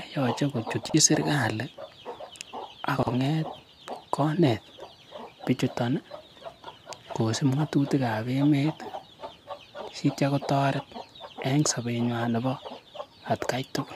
yoche kochutchi serkalit akkong'et konet bichuton kosib ng'atutik ab emet sityo kotoret en sobenywan nebo atkai tugul.